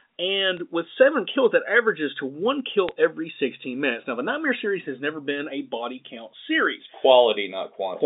And with seven kills, that averages to one kill every 16 minutes. Now, the Nightmare series has never been a body count series. Quality, not quantity.